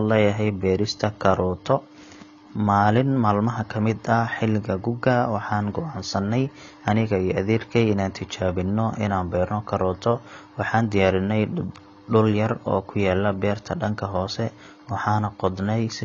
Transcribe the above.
leeyahay beerista kaarooto. Maalin maalmaha ka mid ah xilliga gu’ga, waxaan go’aansanay aniga iyo adeerkay inaan tijaabino inaan beerno kaarooto. Waxaan diyaarinay dhul yar oo ku yaalla beerta dhanka hoose, waxaana qodnay si